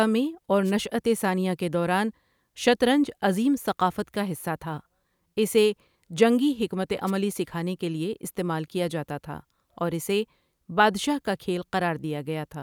میں اور نشاۃ ثانیہ کے دوران، شطرنج عظیم ثقافت کا حصہ تھا، اسے جنگی حکمت عملی سکھانے کے لیے استعمال کیا جاتا تھا اور اسے 'بادشاہ کا کھیل' قرار دیا گیا تھا۔